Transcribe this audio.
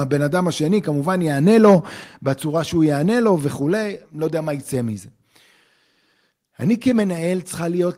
הבן אדם השני כמובן יענה לו בצורה שהוא יענה לו וכולי, לא יודע מה יצא מזה. אני כמנהל צריכה להיות